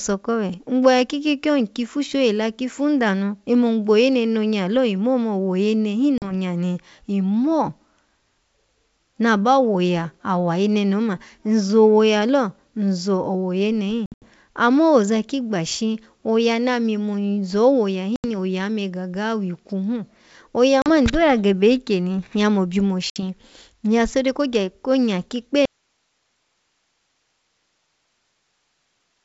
owuso kowai ngboya kikyikyo, nkyifu sho ela kifun danu, inmun gboyene nonya no, nmmo mani owoyene hin nonya ni inmo naba wonya, awa ayine ni oma nzo woya lo, nzo owoyen hin, amm ozakigbashi. oya nami mun zo woya hin ni, oya me gaga wikwu hun oya man ndo ya gebe ikyeni nyya mo byumoshi nyya sore kogye konya kikpene